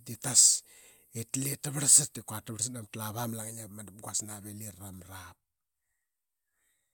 diip tas i tlep ta varlsat ip kuarik ta varlsat namat lava ma langingiap ama dapguas nap i lira mrap.